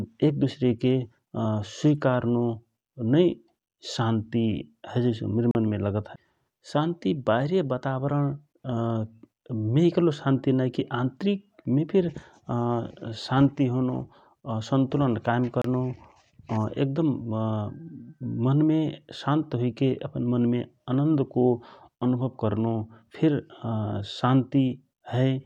एक दुसरेके स्विकारनो नै शान्ति हए जैसो मिरमनमे लगत हए शान्ति बाहिरिया वतावारण मे इकल्लो शान्ति नाए कि आन्तरिक मे फिर शान्ति होनो सन्तुलन कायम करनो एक दम मनमे शान्त हुइके अपन मनमे अन्दको अनुभव करनो फिर शान्ति हए ।